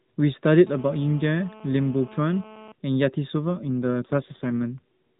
I'm thinking of visiting Sweden Can YOU Go with Me